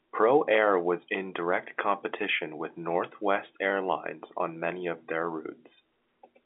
Pro Air was in direct competition with Northwest Airlines on many of their routes.